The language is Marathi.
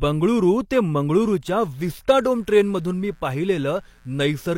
बंगळुरू ते मंगळुरूच्या विस्टाडोम ट्रेनमधून मी पाहिलेलं नैसर्गिक